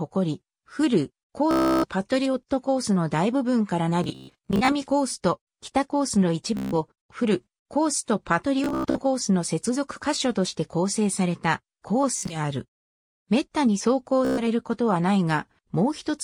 誇り、フルコパトリオットコースの大部分からなり、南コースと北コースの一をフルコースとパトリオットコースの接続箇所として構成されたコースである。滅多に走行れることはないが、もう一つ